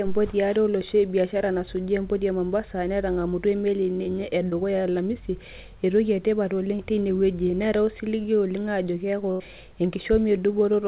empoti eare olosho e biashara nasuji empoti e Mombasa netangamutua emeli enye edukuya alamisi, etoki etipat oleng teine wejii, naata osiligi oleng ajoo keeku enkishomi edupoto